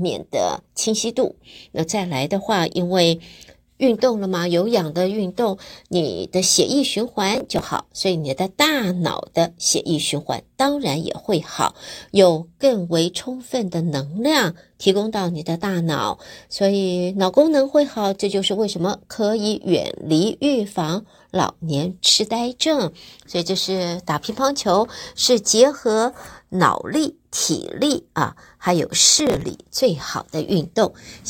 面的清晰度。那再来的话，因为。运动了吗？有氧的运动，你的血液循环就好，所以你的大脑的血液循环当然也会好，有更为充分的能量提供到你的大脑，所以脑功能会好。这就是为什么可以远离预防老年痴呆症。所以这是打乒乓球，是结合脑力、体力啊，还有视力最好的运动。